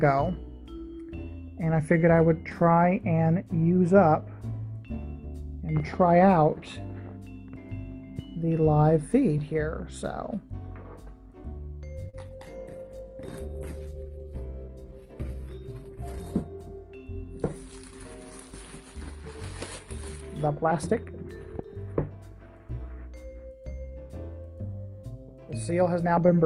ago. And I figured I would try and use up and try out the live feed here. So. the plastic. The seal has now been